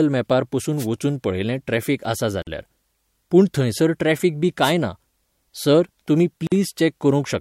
मॅपार पसून वचून पळयलें ट्रॅफीक आसा जाल्यार. पूण थंयसर ट्रॅफीक बी कांय ना. सर, तुमी प्लीज चेक करूंक